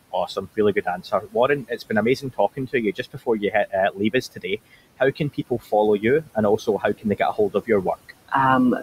Awesome, really good answer, Warren. It's been amazing talking to you. Just before you uh, leave us today, how can people follow you, and also how can they get a hold of your work? Um,